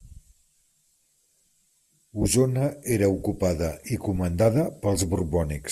Osona era ocupada i comandada pels borbònics.